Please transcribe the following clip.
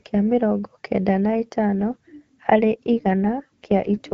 kĩa mĩrongo kenda na ĩtano harĩ igana kĩa ĩtũra